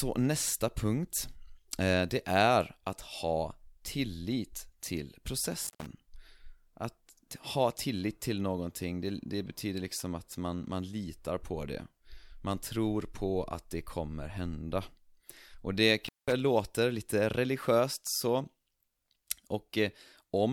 så nästa punkt, eh, det är att ha tillit till processen. Att ha tillit till någonting, det, det, betyder liksom att man, man litar på det. Man tror på att det kommer hända. Och det kanske låter lite religiöst så. Och eh, om